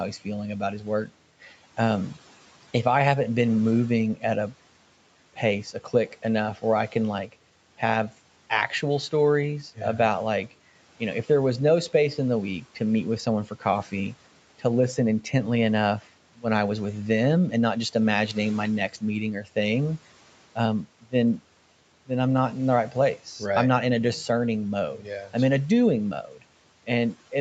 he's feeling about his work. Um, if I haven't been moving at a pace, a click enough where I can like have actual stories yeah. about like, you know, if there was no space in the week to meet with someone for coffee, to listen intently enough when I was with them and not just imagining my next meeting or thing, um, then then I'm not in the right place. Right. I'm not in a discerning mode. Yeah, I'm in a doing mode. And and